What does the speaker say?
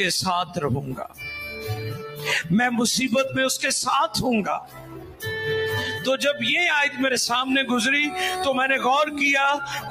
साथ रहूंगा मैं मुसीबत में उसके साथ हूंगा तो जब ये आयत मेरे सामने गुजरी तो मैंने गौर किया